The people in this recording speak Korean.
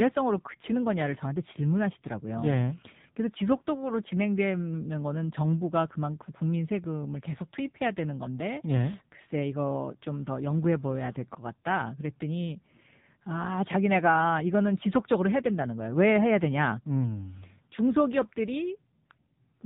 일회성으로 그치는 거냐를 저한테 질문하시더라고요. 예. 그래서 지속적으로 진행되는 거는 정부가 그만큼 국민 세금을 계속 투입해야 되는 건데 예. 글쎄 이거 좀 더 연구해 보여야 될 것 같다. 그랬더니 아 자기네가 이거는 지속적으로 해야 된다는 거예요. 왜 해야 되냐? 음. 중소기업들이